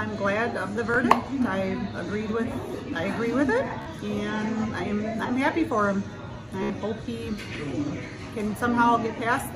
I'm glad of the verdict. I agreed with, I agree with it, and I'm, I'm happy for him. I hope he can somehow get past